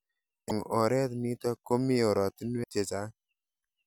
Eng' oret nitok komii oratinwek chechang'